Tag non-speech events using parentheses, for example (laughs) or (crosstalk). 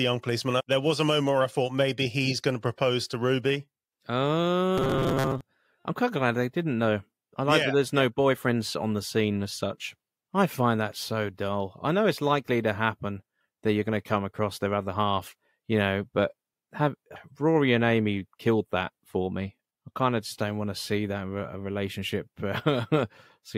young policeman. Uh, there was a moment where I thought maybe he's going to propose to Ruby. Oh, I'm kind of glad they didn't know. I like yeah. that there's no boyfriends on the scene as such. I find that so dull. I know it's likely to happen that you're going to come across their other half, you know, but have Rory and Amy killed that for me. I kind of just don't want to see that a relationship, (laughs) see